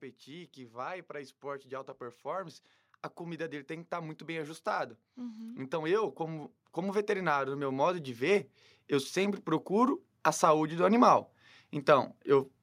competir, que vai para esporte de alta performance, a comida dele tem que estar tá muito bem ajustada. Uhum. Então, eu, como, como veterinário, no meu modo de ver, eu sempre procuro a saúde do animal. Então, eu